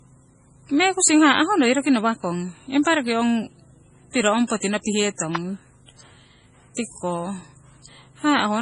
mekusing haha' ho noi roki ngawakong impa roki ong piro ong poti nopihetong tikiko. Haha' ho